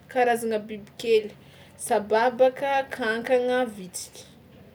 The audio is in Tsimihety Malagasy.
Karazagna bibikely: sababaka, kankagna, vitsiky.